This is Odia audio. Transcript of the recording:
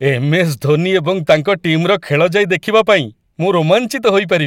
ଏମ୍.ଏସ୍. ଧୋନି ଏବଂ ତାଙ୍କ ଟିମ୍‌ର ଖେଳ ଯାଇ ଦେଖିବା ପାଇଁ ମୁଁ ରୋମାଞ୍ଚିତ ହୋଇ ପାରିବି